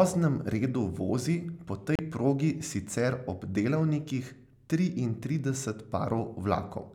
voznem redu vozi po tej progi sicer ob delavnikih triintrideset parov vlakov.